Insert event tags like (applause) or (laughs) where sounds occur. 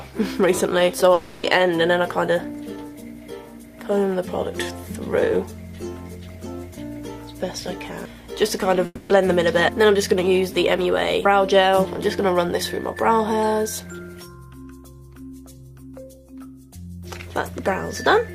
(laughs) recently. So the end and then I kind of comb the product through as best I can just to kind of blend them in a bit. And then I'm just going to use the MUA brow gel. I'm just going to run this through my brow hairs. That the brows are